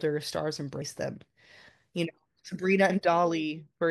stars embrace them. You know, Sabrina and Dolly, for